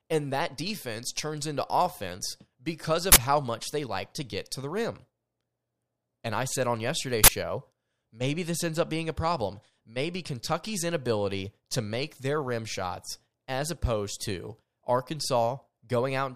And that defense turns into offense because of how much they like to get to the rim. And I said on yesterday's show, maybe this ends up being a problem. Maybe Kentucky's inability to make their rim shots as opposed to Arkansas going out in